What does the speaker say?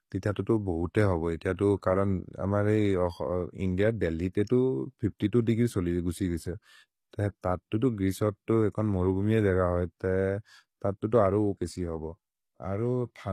ते ते अतो तु बहुते होबो, ते ते अतो तु करन् अमरे इन्दिअ देल्हि ते तु देग्री सोलि गुसि गुसि जिसे, ते ते तत् तु तु ग्रिशोत् तु एकोन् मोरु गुमिये देग होएते। तत् तु तु अरो उकेसि होबो, अरो